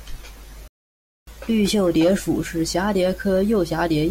绿袖蝶属是蛱蝶科釉蛱蝶